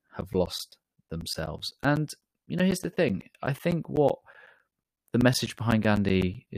have lost themselves. And, you know, here's the thing I think what the message behind Gandhi